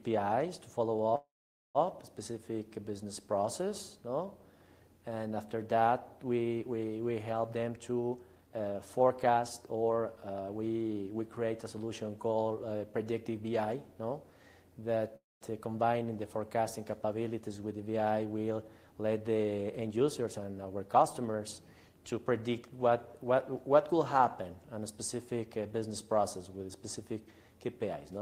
KPIs to follow up specific business process. You know? And after that, we, we, we help them to uh, forecast or uh, we, we create a solution called uh, predictive BI, no? that uh, combining the forecasting capabilities with the BI will let the end users and our customers to predict what, what, what will happen on a specific uh, business process with specific KPIs. No?